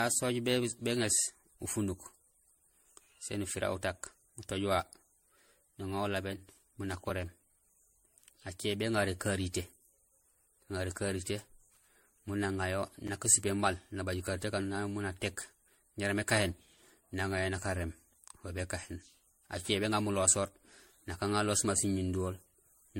sooj béŋéés ufunuk, sén ufira utak utooj wawu, nuŋa wo ulabéén miin nak uréém. Acé béŋaar ékarité; béŋa ékarité mun aŋa yo nak asupéén maal, nabaj ékarité yayu akando miin atéék jaraam ékahéén naŋa yo nak aréém, yo békahéén. Acé béŋaar mulosoor nak aŋa aloos ma siñunduhol,